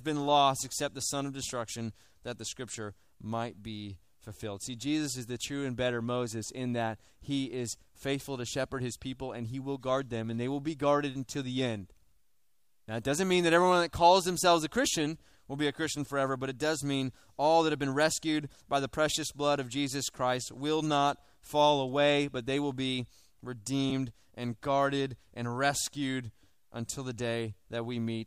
been lost except the Son of Destruction, that the Scripture might be fulfilled. See, Jesus is the true and better Moses in that he is faithful to shepherd his people, and he will guard them, and they will be guarded until the end. Now, it doesn't mean that everyone that calls themselves a Christian will be a Christian forever, but it does mean all that have been rescued by the precious blood of Jesus Christ will not fall away, but they will be redeemed and guarded and rescued until the day that we meet